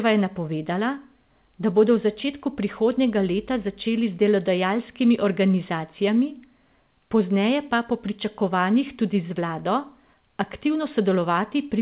je napovedala, da bodo v začetku prihodnjega leta začeli z delodajalskimi organizacijami, pozneje pa po pričakovanjih tudi z vlado, aktivno sodelovati pri